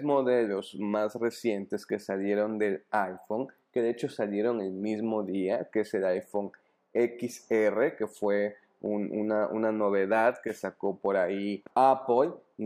modelos más recientes que salieron del iPhone que de hecho salieron el mismo día, que es el iPhone XR, que fue una, novedad que sacó por ahí Apple,